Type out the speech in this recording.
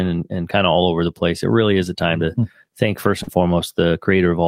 and, and kind of all over the place, it really is a time to mm-hmm. thank first and foremost the Creator of all